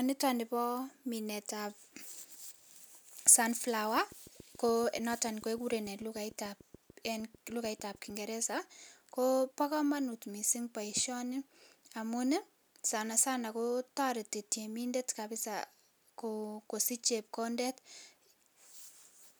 Nebo Minet tab sunflower notok keguren en Lugait tab kingeresa ki Bo komonut mising boishoni amun Sana Sana kotareti temindet kabisa kosiche chepkondet